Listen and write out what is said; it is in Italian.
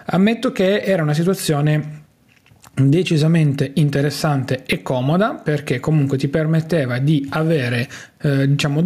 Ammetto che era una situazione decisamente interessante e comoda perché comunque ti permetteva di avere eh, diciamo